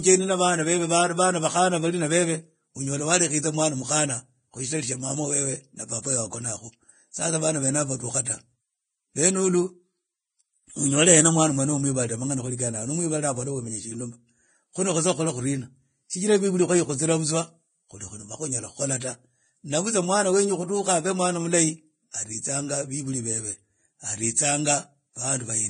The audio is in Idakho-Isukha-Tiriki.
ujendi na bana barina bebe unyola nu mukhana khu tsidari tsya mama wewe na baba wewe bakhona khu na uyole mwana mwene uyu hena umwibale khu mangana khene yakha khu nakhukhole khu lina tsijira biburi khwayikhutsira butswa khuli sa khunyala khu khola ta na butsa mwana khudukha abe mwana mulahi aritsanga abebuli bebe atitsa bandu bahindira